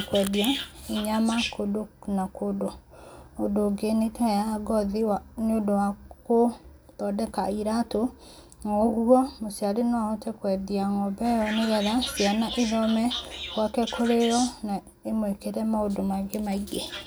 kwendia nyama kũndũ na kũndũ. Ũndũ ũngĩ nĩ ĩtũheaga ngothi nĩ ũndũ wa gũthondeka iratũ, na ũguo mũciari no ahote kwendia ng'ombe ĩyo nĩgetha ciana ithome, gwake kũrĩĩo na imũĩkĩre maũndũ mangĩ maingĩ.